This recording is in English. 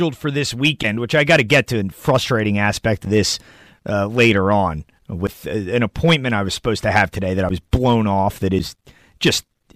for this weekend, which I got to get to a frustrating aspect of this uh, later on with a, uh, an appointment I was supposed to have today that I was blown off. That is just